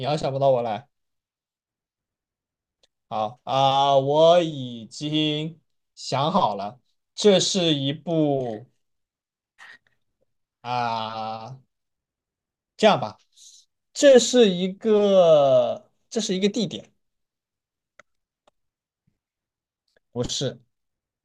要想不到，我来。好啊，我已经想好了，这是一部啊，这样吧，这是一个，这是一个地点，不是，